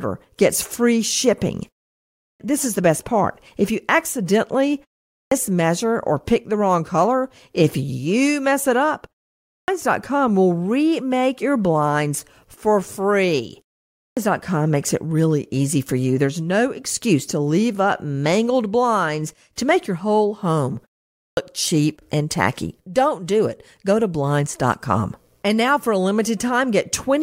gets free shipping. this is the best part. If you accidentally mismeasure or pick the wrong color, if you mess it up, Blinds.com will remake your blinds for free. Blinds.com makes it really easy for you. There's no excuse to leave up mangled blinds to make your whole home look cheap and tacky. Don't do it. Go to Blinds.com. And now, for a limited time, get